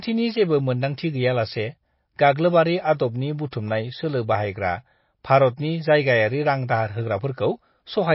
जेबो मोनदांथि गैयालासे गाग्लोबारि आदबनि बुथुमनाय सोलो बाहायग्रा भारतनि जायगायारि रां दाहार होग्राफोरखौ